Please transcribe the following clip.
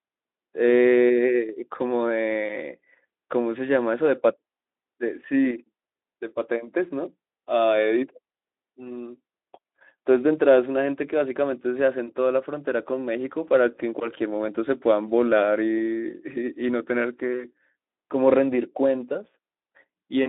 eh, como de, ¿cómo se llama eso? De, pat- de- sí, de patentes, ¿no? A Edith. mm, Entonces, de entrada es una gente que básicamente se hace en toda la frontera con México para que en cualquier momento se puedan volar y, y, y no tener que como rendir cuentas. Y en